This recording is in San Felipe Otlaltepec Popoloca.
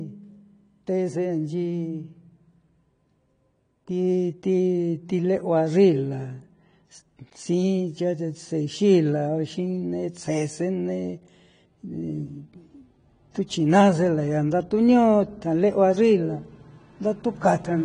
thé sen nchi thi thi thi le'guasi la si tsje tsexila o xine tjese ne thuchina sena la ya ntha thunio tan le'guaxrila ntha thu kan canthan.